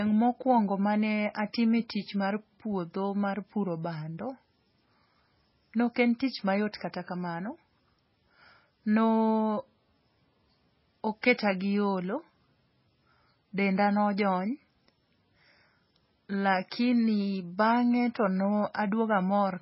mokuongo mane atime tich mar puotho mar puro bando, ne ok en tich mayot kata kamano, no oketa gi yolo, denda ne ojony, lakini bange' to ne aduogo amor